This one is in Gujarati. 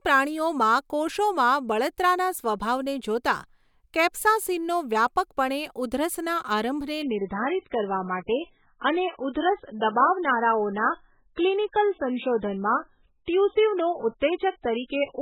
પ્રાણીઓમાં કોષોમાં બળતરાના સ્વભાવને જોતાં, કેપ્સાસીનનો વ્યાપકપણે ઉધરસના આરંભને નિર્ધારિત કરવા માટે અને ઉધરસ દબાવનારાઓના ક્લિનિકલ સંશોધનમાં ટ્યુસિવનો ઉત્તેજક તરીકે